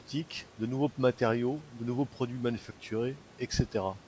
pharmaceutiques, de nouveaux matériaux, de nouveaux produits manufacturés etc.